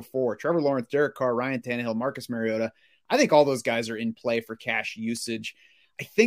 of four, Trevor Lawrence, Derek Carr, Ryan Tannehill, Marcus Mariota, I think all those guys are in play for cash usage. I think